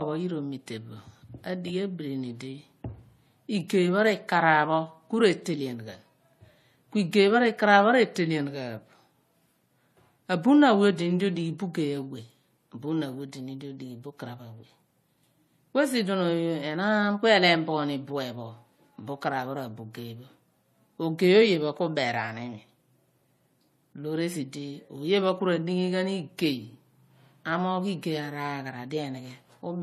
pho yiro metebo a dighi igeypho kraph pho ku re teliaghan ku igeypho re krapho re telianghabo booni weh odinigi bu gey a wey buuni onighi buuni odighi buu kraph a wey so enaan ku elimboni buu gey pho ra buu krapho ogeyoyepho ku beraan imi loore sidi oye pho ku ra dighi ghani igey amoogh igey a raaghara de nighe